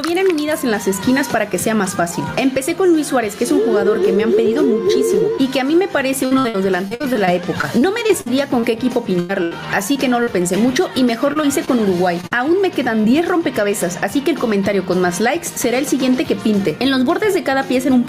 vienen unidas en las esquinas para que sea más fácil. Empecé con Luis Suárez, que es un jugador que me han pedido muchísimo y que a mí me parece uno de los delanteros de la época. No me decidía con qué equipo pintarlo, así que no lo pensé mucho y mejor lo hice con Uruguay. Aún me quedan 10 rompecabezas, así que el comentario con más likes será el siguiente que pinte. En los bordes de cada pieza era un